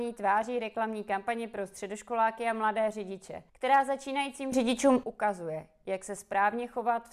tváří reklamní kampaně pro středoškoláky a mladé řidiče, která začínajícím řidičům ukazuje, jak se správně chovat v